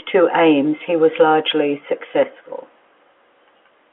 two aims he was largely successful.